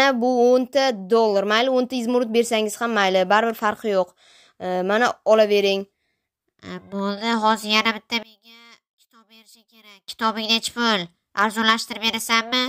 bu o'nta dollar mayli o'nta izmurud bersangiz ham mayli baribir farqi yo'q mana olavering bo'ldi hozir yana bitta menga kitob berishing kerak kitobing nechi pul arzonlashtirib berasanmi